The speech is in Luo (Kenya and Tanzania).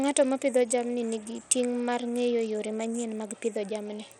ng'ato ma pidho jamni, nigi ting' mar ng'eyo yore manyien mag pidho jamni.